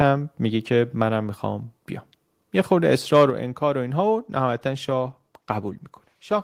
هم میگه که منم میخوام بیام یه خورده اصرار و انکار و اینها و نهایتا شاه قبول میکنه شاه